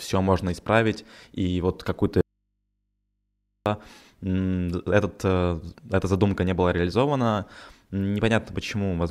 все можно исправить и вот какую-то Этот, э, эта задумка не была реализована, Непонятно почему,